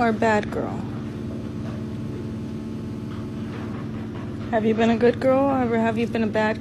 or a bad girl? Have you been a good girl or have you been a bad